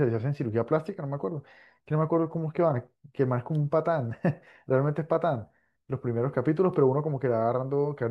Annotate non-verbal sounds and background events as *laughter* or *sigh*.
especializarse en cirugía plástica, no me acuerdo. Que no me acuerdo cómo es que van, que más como un patán, *laughs* realmente es patán, los primeros capítulos, pero uno como que le va agarrando